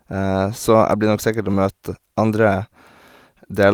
Så jeg blir nok sikkert å møte andre deler